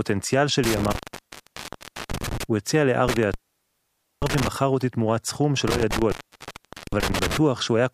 הפוטנציאל שלי, הוא הציע לארווי מכר אותי תמורת סכום שלא בטוח שהוא היה